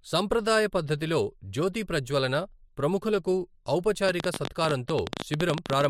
సంప్రదాయ పద్ధతిలో జ్యోతి ప్రజ్వలన, ప్రముఖులకు ఔపచారిక సత్కారంతో శిబిరం